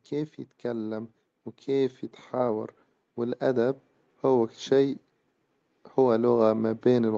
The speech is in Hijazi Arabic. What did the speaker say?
كيف يتكلم؟ وكيف يتحاور؟ والأدب هو شي هو لغة ما بين العصور.